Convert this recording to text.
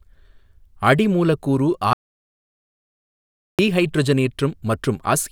அடி மூலக்கூறு டீஹைட்ரஜனேற்றம் மற்றும் அஸ்